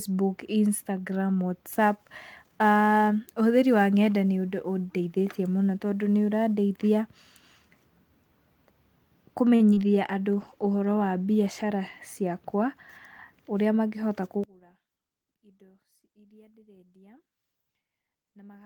Facebook, Instagram, WhatsApp. Ũhũthĩri wa ngenda nĩ ũndũ ũndeithĩtie mũno tondũ nĩũrandeithia kũmenyithia andũ ũhoro wa mbiacara ciakwa, ũrĩa mangĩhota kũgũra indo iria ndĩrendia na